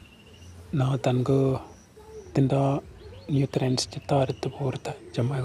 notok ko tindoi nutrients che toreti borto chemae